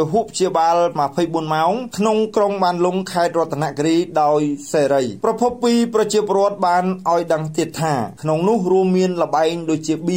ហុព្យាបាល24ម៉ោងក្នុងក្រុងបានលុងខេត្តរតនគិរីដោយសេរីប្រភពពីប្រជាពលរដ្ឋបានឲ្យដឹងទៀតថា ក្នុងនោះរួមមានលបែងដូចជាប